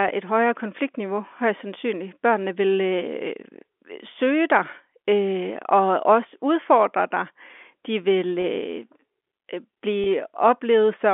et højere konfliktniveau, højst sandsynligt. Børnene vil øh, søge dig øh, og også udfordre dig. De vil øh, blive oplevet